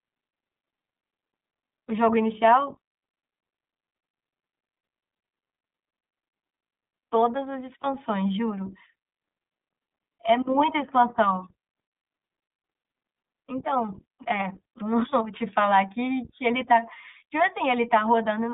O jogo inicial, todas as expansões, juro. É muita expansão. Então, é, não vou te falar que que ele tá, tipo assim, ele tá rodando